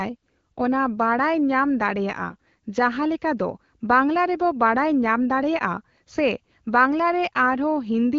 ᱚᱱᱟ ᱵᱟᱲᱟᱭ ᱧᱟᱢ ᱫᱟᱲᱮᱭᱟᱜᱼᱟ᱾ ᱡᱟᱦᱟᱸᱞᱮᱠᱟ ᱫᱚ ᱵᱟᱝᱞᱟ ᱨᱮ ᱵᱚ ᱵᱟᱲᱟᱭ ᱧᱟᱢ ᱫᱟᱲᱮᱭᱟᱜᱼᱟ ᱥᱮ ᱵᱟᱝᱞᱟ ᱨᱮ ᱟᱨᱦᱚᱸ ᱦᱤᱱᱫᱤ